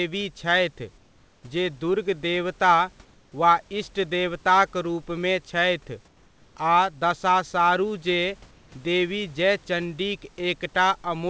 देवी छथि जे दुर्ग देवता वा इष्ट देवताक रूपमे छथि आ दसाशारु जे देवी जयचंडीक एकटा